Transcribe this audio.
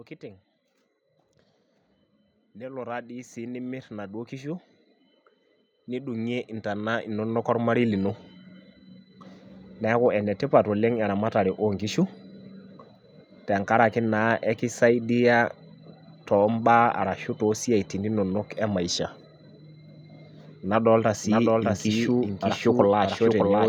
kiteng' .nelo taa sii dii nimor inaduoo kishu, nidungie intona inonok olmarei lino. neeku ene tipat oleng eramatare oo nkishu, te nkaraki naa ekisaidia too mbaya arashu too siatin inonok emaisha. nadoolta sii nkishu arashu kulo ashoo tene